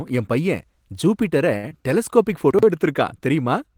என் பையன் ஜூபிடர telescopic photo எடுத்துருக்கான், தெரியுமா!